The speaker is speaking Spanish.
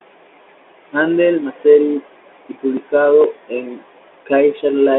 Handel-Mazzetti y publicado en "Kaiserliche